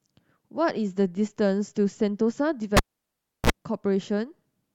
what is the distance to Sentosa Corporation